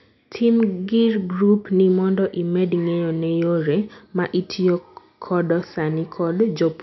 tim gir grup ni mondo imed ng'eyo ne yore ma itiyo kodo sani kod jopur